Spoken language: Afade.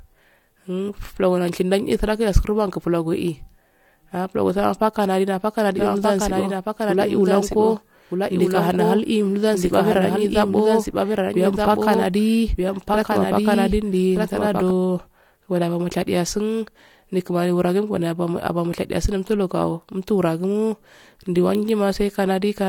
bulan nashidanyi suranghi askul nobaran bulanguyi bulan so apa kanadi surakn apan kamandi yi nde sanado kumani yabomo shadiya sun nikumani wuragu kumani yabami abami shadiyan sunnol nufulo gam mtul woragarnondu wangi ma sai kanadi kanadi